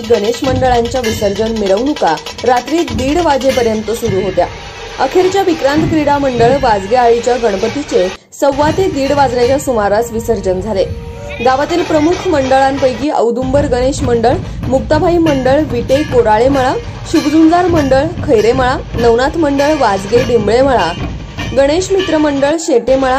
गणेश मंडळांच्या विसर्जन मिरवणुका रात्री दीड वाजेपर्यंत सुरू होत्या अखेरच्या विक्रांत क्रीडा मंडळ वाजगे आळीच्या गणपतीचे सव्वा ते दीड वाजण्याच्या सुमारास विसर्जन झाले गावातील प्रमुख मंडळांपैकी औदुंबर गणेश मंडळ मुक्ताबाई मंडळ विटे कोराळेमळा शुभजुंजार मंडळ खैरेमळा नवनाथ मंडळ वाजगे डिंबळेमळा गणेश मित्र मंडळ शेटेमळा